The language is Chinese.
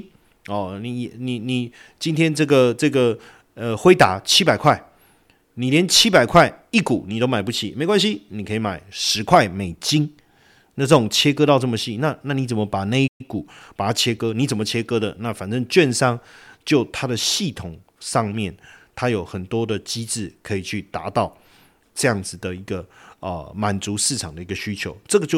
哦，你你你今天这个这个呃辉达七百块，你连七百块一股你都买不起，没关系，你可以买十块美金。那这种切割到这么细，那那你怎么把那一股把它切割？你怎么切割的？那反正券商就它的系统上面，它有很多的机制可以去达到这样子的一个呃满足市场的一个需求。这个就